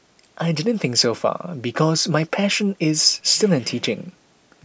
I didn't think so far because my passion is still in teaching